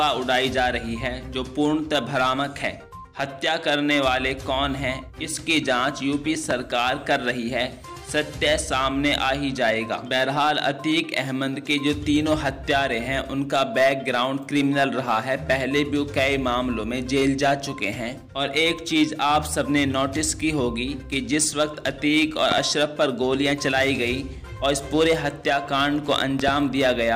उड़ाई जा रही है जो पूर्णतः भ्रामक है हत्या करने वाले कौन हैं इसकी जांच यूपी सरकार कर रही है सत्य सामने आ ही जाएगा बहरहाल अतीक अहमद के जो तीनों हत्यारे हैं उनका बैकग्राउंड क्रिमिनल रहा है पहले भी कई मामलों में जेल जा चुके हैं और एक चीज आप सबने नोटिस की होगी कि जिस वक्त अतीक और अशरफ पर गोलियां चलाई गई और इस पूरे हत्याकांड को अंजाम दिया गया